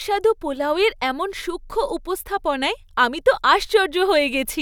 সুস্বাদু পোলাও এর এমন সূক্ষ্ম উপস্থাপনায় আমি তো আশ্চর্য হয়ে গেছি।